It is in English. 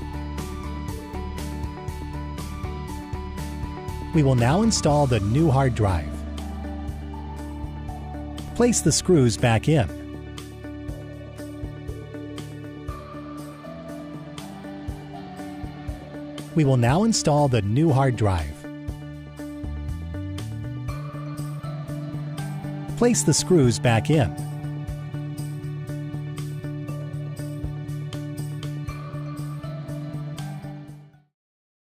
We will now install the new hard drive. Place the screws back in. We will now install the new hard drive. Place the screws back in. Snap the